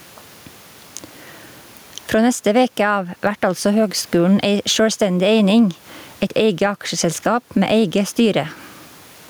Frå neste veke av vert altså høgskulen ei sjølvstendig eining , eit eige aksjeselskap med eige styre.